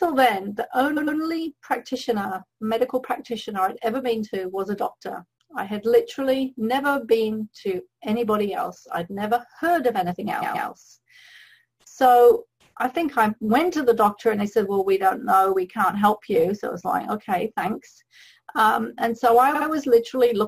then, the only practitioner, medical practitioner I'd ever been to was a doctor. I had literally never been to anybody else. I'd never heard of anything else. So I think I went to the doctor and they said, well, we don't know, we can't help you. So I was like, okay, thanks. Um, and so I was literally